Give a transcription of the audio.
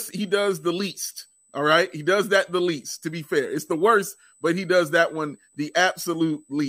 he does the least. All right. He does that the least, to be fair. It's the worst, but he does that one the absolute